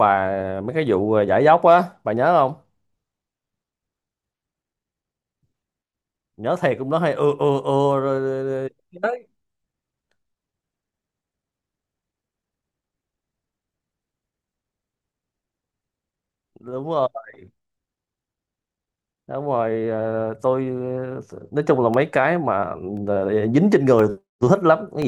bà mấy cái vụ à, giải dốc á, bà nhớ không? Nhớ thiệt cũng nói hay ừ ừ ừ rồi, rồi, rồi. đúng rồi. Đúng rồi, à, tôi à, nói chung là mấy cái mà à, dính trên người tôi thích lắm, cái